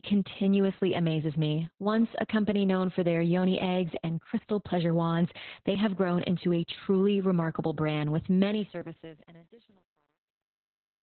continuously amazes me. Once a company known for their Yoni eggs and crystal pleasure wands, they have grown into a truly remarkable brand with many services and additional products like